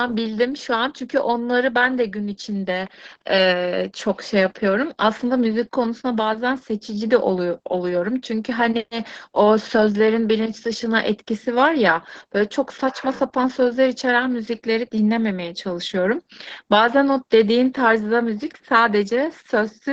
bildim şu an çünkü onları ben de gün içinde eee, çok şey yapıyorum. Aslında müzik konusunda bazen seçici de oluyor, oluyorum. Çünkü hani o sözlerin bilinç dışına etkisi var ya böyle çok saçma sapan sözler içeren müzikleri dinlememeye çalışıyorum. Bazen o dediğin tarzda müzik sadece sözsüz